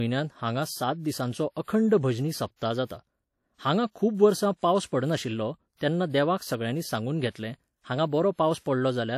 म्हयन्यांत हांगा सात दिसांचो अखंड भजनी सप्ता जाता. हांगां खूब वर्सां पावस पडनाशिल्लो, तेन्ना देवाक सगळ्यांनी सांगून घेतलें, हांगा बरो पावस पडलो जाल्यार